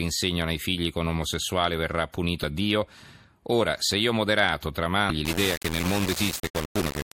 insegnano ai figli che un omosessuale verrà punito da Dio? Ora, se io moderato tramando figli l'idea che nel mondo esiste qualcuno che